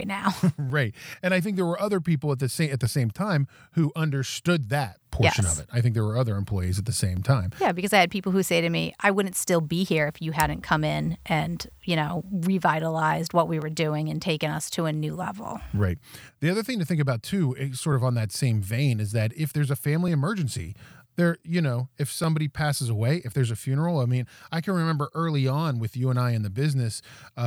now. right. And I think there were other people at the same at the same time who understood that portion yes. of it. I think there were other employees at the same time. Yeah, because I had people who say to me, "I wouldn't still be here if you hadn't come in and, you know, revitalized what we were doing and taken us to a new level." Right. The other thing to think about too, eh, sort of on that same vein is that if there's a family emergency, there, you know, if somebody passes away, if there's a funeral, I mean, I can remember early on with you and I in the business,